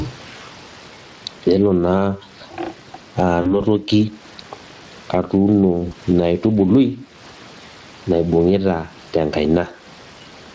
pee elo naa anotoki atuuno ina aitubului naibung'ita tenkaina,